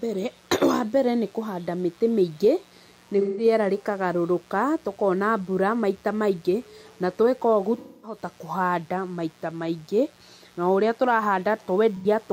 Wa mbere ni kũhanda mĩtĩ mĩingĩ, nĩguo rĩera rĩkagarũrũka, tũkona mbura maita maingi. Na tweka ũguo kũhanda maita maingĩ. Na o ũrĩa tũrahanda, twendia,